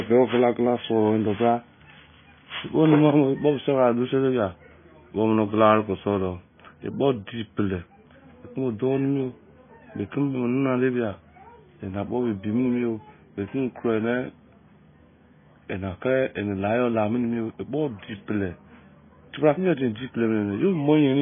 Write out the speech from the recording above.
meseyo oguta wareke suodee ikpo dipele iyore ere emutare emi baa ikpo miedenke arearou imoman kenewene mo mo